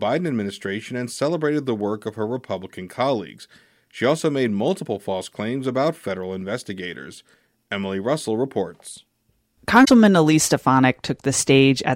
Biden administration and celebrated the work of her Republican colleagues. She also made multiple false claims about federal investigators. Emily Russell reports. Congresswoman Elise Stefanik took the stage at